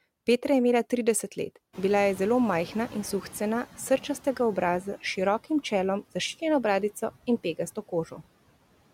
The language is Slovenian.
Petra je imela trideset let, bila je zelo majhna in suhcena, srčastega obraza s širokim čelom, zašiljeno bradico in pegasto kožo.